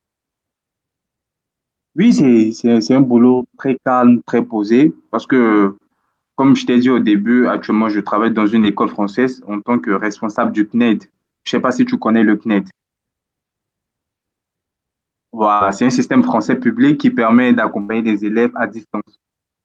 Oui, c'est, c'est, c'est un boulot très calme, très posé, parce que Comme je t'ai dit au début, actuellement, je travaille dans une école française en tant que responsable du CNED. Je ne sais pas si tu connais le CNED. Voilà, c'est un système français public qui permet d'accompagner des élèves à distance.